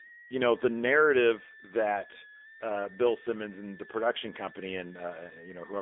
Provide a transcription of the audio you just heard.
you know, the narrative that uh, Bill Simmons and the production company and uh, you know whoever's